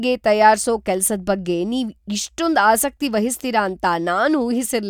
ತಯಾರ್ಸೋ ಕೆಲ್ಸದ್‌ ಬಗ್ಗೆ ನೀವ್‌ ಇಷ್ಟೊಂದ್‌ ಆಸಕ್ತಿ ವಹಿಸ್ತೀರ ಅಂತ ನಾನ್‌ ಊಹಿಸಿರ್ಲಿಲ್ಲ.